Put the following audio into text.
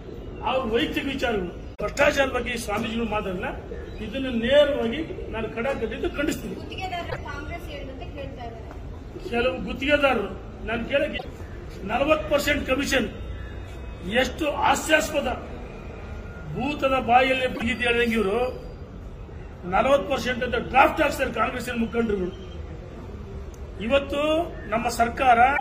ಅವ್ರ ವೈಯಕ್ತಿಕ ವಿಚಾರಗಳು ಭ್ರಷ್ಟಾಚಾರ ಬಗ್ಗೆ ಸ್ವಾಮೀಜಿಗಳು ಮಾತಾಡಲ್ಲ ಇದನ್ನು ನೇರವಾಗಿ ನಾನು ಕಡ ಕಟ್ಟಿದ್ದು ಖಂಡಿಸ್ತೀನಿ ಕೆಲವು ಗುತ್ತಿಗೆದಾರರು ನಾನು ಕೇಳಕ್ಕೆ ನಲವತ್ತು ಪರ್ಸೆಂಟ್ ಕಮಿಷನ್ ಎಷ್ಟು ಹಾಸ್ಯಾಸ್ಪದ ಭೂತದ ಬಾಯಿಯಲ್ಲಿ ಭಗವದ್ಗೀತೆ ಹೇಳಿದಂಗೆ ಇವರು ನಲವತ್ತು ಪರ್ಸೆಂಟ್ ಅಂತ ಡ್ರಾಫ್ಟ್ ಹಾಕ್ತಾರೆ ಕಾಂಗ್ರೆಸ್ ಮುಖಂಡರುಗಳು ಇವತ್ತು ನಮ್ಮ ಸರ್ಕಾರ